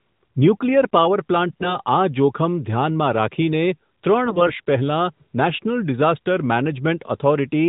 nuclear power પ્લાન્ટના આ જોખમ, ધ્યાનમાં રાખીને, ત્રણ વર્ષ પહેલાં નેશનલ ડિઝાસ્ટર મેનેજમેન્ટ ઓથોરિટી